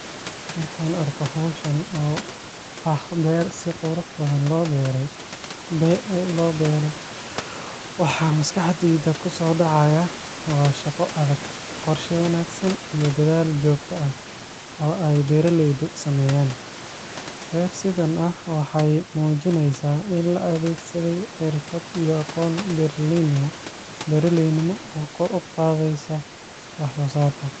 Markaan arko hawshan oo ah beer si qurux badan loo beelay, waxa maskaxdayda ku soo dhacaya waa shaqo adag, qorshe wanaagsan iyo dadaal joogto ah oo ay beeraleydu sameeyeen. Beer sidan ah waxay muujinaysaa in la adeegsaday xirfad iyo aqoon beeraleynimo oo kor u qaadaysa waxsoosaarka.